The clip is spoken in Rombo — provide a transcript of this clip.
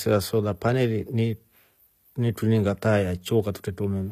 ya sola paneli ni ituniinga taa ya chio wakati tutetre umeme.